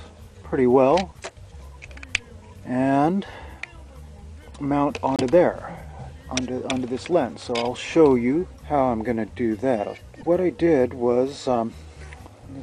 pretty well and mount onto there onto onto this lens so I'll show you how I'm gonna do that what I did was um,